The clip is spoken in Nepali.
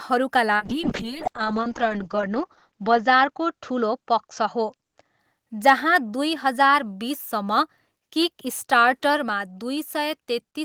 गेमहरूका लागि भिड आमन्त्रण गर्नु बजारको ठुलो पक्ष हो, जहाँ दुई हजार बिससम्म किकस्टार्टरमा दुई सय तेत्तिस